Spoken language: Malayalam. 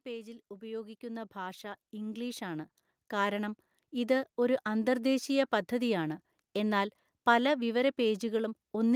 പേജിൽ ഉപയോഗിക്കുന്ന ഭാഷ ഇംഗ്ലീഷാണ്, കാരണം ഇത് ഒരു അന്തർദേശീയ പദ്ധതിയാണ്, എന്നാൽ പല വിവര പേജുകളും